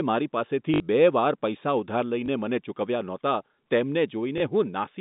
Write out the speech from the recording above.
મારી પાસેથી બે વાર પૈસા ઉધાર લઈને મને ચૂકવ્યા નહોતા તેમને જોઈને હું